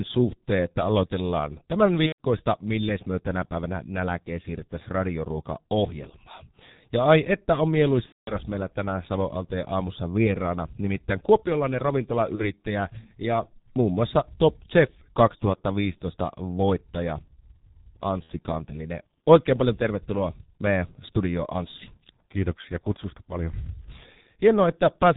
suhteen, että aloitellaan tämän viikkoista, milleis myö tänä päivänä nälkee siirrettäisiin radioruokaohjelmaa. Ja ai että on mieluisa vieras meillä tänään Savon Altojen aamussa vieraana, nimittäin kuopiolainen ravintolayrittäjä ja muun muassa Top Chef 2015 voittaja Anssi Kantelinen. Oikein paljon tervetuloa meidän studio Anssi. Kiitoksia kutsusta paljon. Hienoa, että pääsit